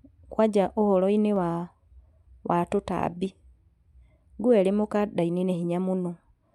kwanja ũhoro-inĩ wa tũtambi. Nguo ĩrĩ mũkanda-inĩ nĩ hinya mũno